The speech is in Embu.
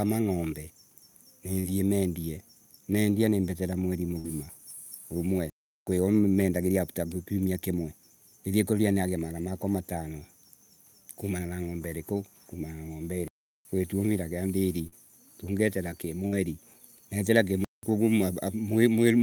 ng’ombe nit hi mendie, nendia nimbeterera mweri mugima, omwe, kwio mendagiria after kiumia kimwe, nagia Magana makwa matano, kumana na ng’ombe iriku Ng’ombe iria. Kwituo mindaga nderi, koguo ngeterera kimweri kwoguo wi mweri,